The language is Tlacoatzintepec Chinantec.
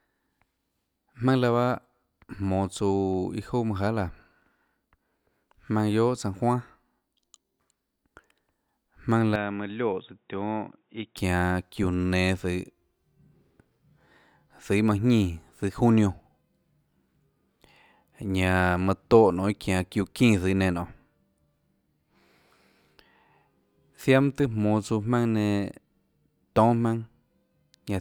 Jmaønâ laã bahâ jmonå tsouã iâ jouà manâ jahà laã jmaønâ guiohà san juan jmaønâ laã manã lioès tionhâ çianå çiúã nenå zøhå zøhå iâ manã ñínã zøhå junio ñanã manã tóhã nonê iâ çianå çiúã çínã zøhå nenã nonê ziaã mønâ tøê jmonå tsouã jmaønâ nenã toúnâ jmaønâ ñanã